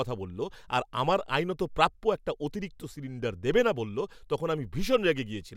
কথা বলল আর আমার আইনত প্রাপ্য একটা অতিরিক্ত সিলিন্ডার দেবেনা বলল, তখন আমি ভীষণ রেগে গিয়েছিলাম।